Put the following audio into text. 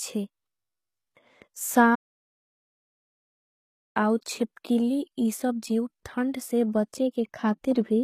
जायच्छे। साप, आव छिपकेली इसब जीव थंध से बचे के खातिर भी